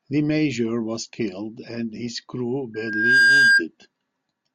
The major was killed and his crew badly wounded.